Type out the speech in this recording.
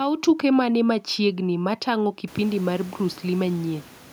Paw tuke mane machiegni matang'o kipindi mar bruce lee manyien?